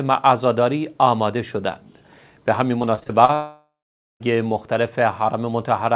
ازاداری آماده شدند. به همین مناسبت مختلف حرم متحر